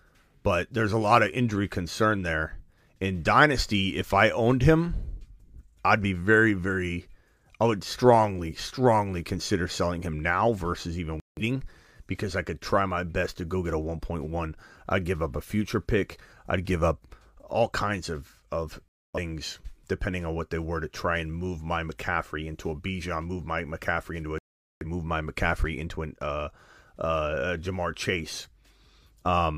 But there's a lot of injury concern there. In Dynasty, if I owned him, I'd be very, very, I would strongly, strongly consider selling him now versus even waiting because I could try my best to go get a 1.1. I'd give up a future pick. I'd give up all kinds of, of, things depending on what they were, to try and move my McCaffrey into a Bijan, move my McCaffrey into a move my McCaffrey into an uh, uh, Ja'Marr Chase. Um,